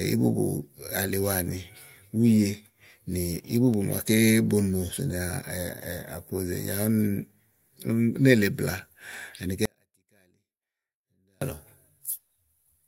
ìbùbù aliwa àni, ùye nì ìbùbù màaké bo nò sònìà àpòzè úni nélèe blàa anikɛ́ ɖíàlɔ.